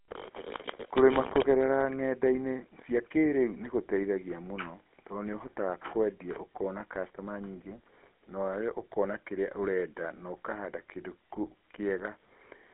Kũrĩma kũgerera ng'enda-inĩ cia kĩrĩu nĩ gũteithagia mũno, tondũ nĩ ũhotaga kwendia ũkona customer nyingĩ, nawe ũkona kĩrĩa ũrenda, no ũkahanda kĩndũ kĩega